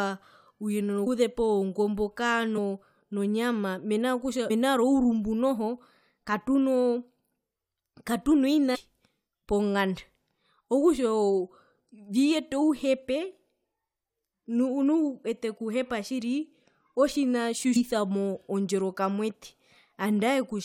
uyenena okuzepa ongombo okaa noo nyama mena rokutja mena rourumbu noho katunoo katuno oo katuno vina ponganda okutja oo viyeta ouhepe nu nu ete okuhepa tjiri otjina tjitjisamo ondjoroka mwete andae